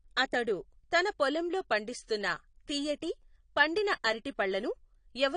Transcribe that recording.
అతడు తన పొలంలో పండిస్తున్న తియ్యటి, పండిన అరటిపళ్ళను